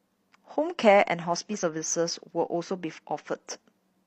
home care and hospice services will also beef offered